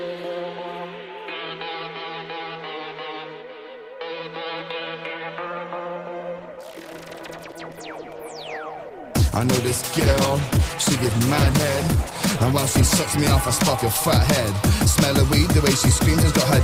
I know this girl, she gets mad head. And while she sucks me off, I spark your fat head. Smell of weed, the way she screams has got her